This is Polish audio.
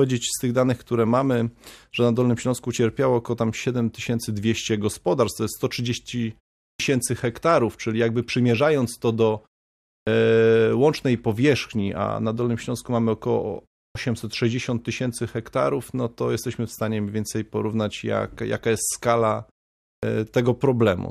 powiedzieć z tych danych, które mamy, że na Dolnym Śląsku cierpiało około tam 7200 gospodarstw, to jest 130 tysięcy hektarów, czyli jakby przymierzając to do e, łącznej powierzchni, a na Dolnym Śląsku mamy około 860 tysięcy hektarów, no to jesteśmy w stanie mniej więcej porównać, jak, jaka jest skala e, tego problemu.